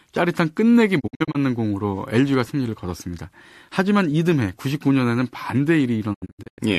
짜릿한 끝내기 몸에 맞는 공으로 LG가 승리를 거뒀습니다. 하지만 이듬해 99년에는 반대 일이 일어났는데 예.